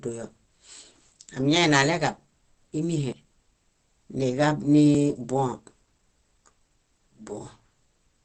źiduyo. Amiñainialeġab ímiehe, niġab niibuõ, buõ.